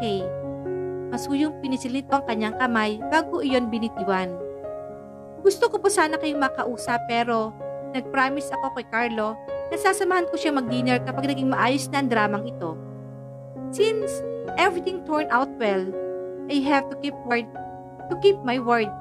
Kay. Masuyong pinisil nito ang kanyang kamay bago iyon binitiwan. Gusto ko po sana kayong makausap pero nagpromise ako kay Carlo na sasamahan ko siya mag-dinner kapag naging maayos na ang dramang ito. Since everything turned out well, I have to keep word, to keep my word,